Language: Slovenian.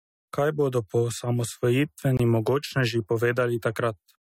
Kaj bodo poosamosvojitveni mogočneži povedali takrat?